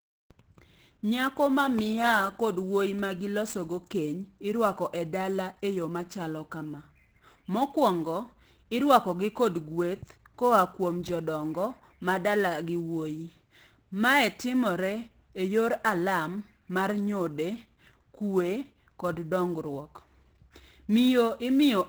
Nyako ma miaha kod wuoyi ma giloso go kenya iruako e dala e yo machalo kama. Mokuongo, iruakogi kod gweth koa kuom jodongo madala gi wuoi. Mae timortte e yor alam mar nyode, kwe, kod dongruok. Miyo imiyo